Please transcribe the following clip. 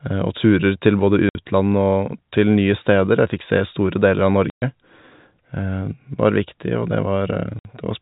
Og turer til både utland og til nye steder-- jeg fikk se store deler av Norge-- var viktig, og det var det var